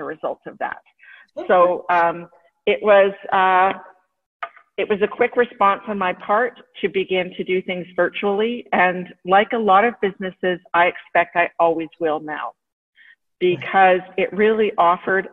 a result of that. So um, it was uh, it was a quick response on my part to begin to do things virtually, and like a lot of businesses, I expect I always will now because it really offered